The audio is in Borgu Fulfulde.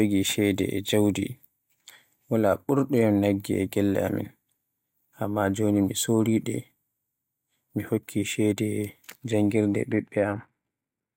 jogi ceede e jawdi. Wala ɓurudo yam jawdi e gelle amin, Amma joni mi soriɗe mi hokki ceede janngirde ɓiɓɓe am,